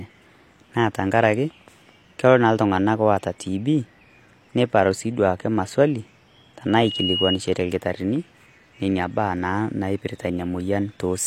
Naa tang'araki kelo na ltung'anak oata TB nepaaru sii duake maaswali tanaa akilikwanisharie lkitarini nenia baa naa naipirita enia moyian to